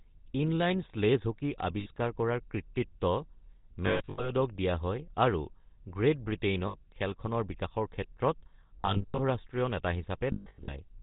Inline sledge hockey আৱিষ্কাৰ কৰাৰ কৃতিত্ব মেট লয়ডক দিয়া হয় আৰু গ্ৰেট ব্ৰিটেইনক খেলখনৰ বিকাশৰ ক্ষেত্ৰত আন্তঃৰাষ্ট্ৰীয় নেতা হিচাপে দেখা যায়।